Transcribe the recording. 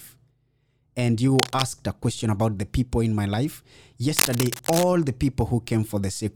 and you asked a question about the people in my life. Yesterday, all the people who came for the Secret